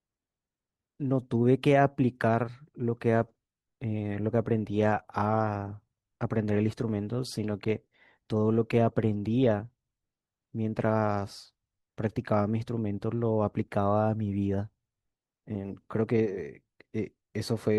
no tuve que aplicar lo que, ap- eh, lo que aprendía a aprender el instrumento, sino que todo lo que aprendía mientras practicaba mi instrumento lo aplicaba a mi vida. En- creo que eh, eso fue